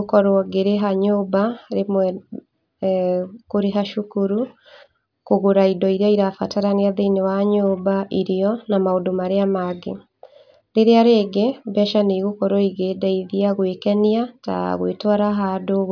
ngũkorwo ngĩrĩha nyũmba, rĩmwe kũ kũrĩha cukuru, kũgũra indo iria irabatarania thĩiniĩ wa nyũmba, irio na maũndũ marĩa mangĩ. Rĩrĩa rĩngĩ mbeca nĩigũkorwo ikĩndeithia gwĩkenia ta gwĩtwara handũ